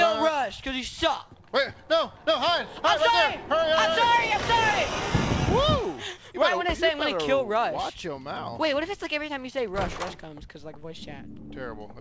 uh, Rush because he suck. Wait, no, no, hide, hide I'm right sorry. There. Hurry, hurry, I'm sorry, I'm sorry. Woo! You Why would I say I'm gonna kill Rush? Watch your mouth. Wait, what if it's like every time you say Rush, Rush comes because like voice chat. Terrible. That'd